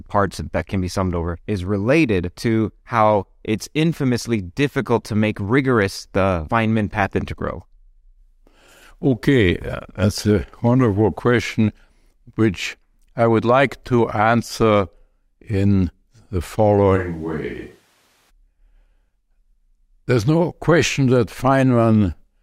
parts that can be summed over is related to how it's infamously difficult to make rigorous the Feynman path integral? Okay, uh, that's a wonderful question, which I would like to answer in the following way. There's no question that Feynman